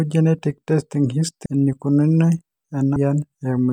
genetic testing history enikununi ena moyian eimu